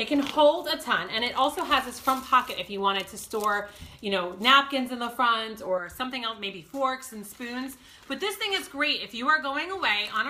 it can hold a ton and it also has this front pocket if you wanted to store you know napkins in the front or something else maybe forks and spoons but this thing is great if you are going away on a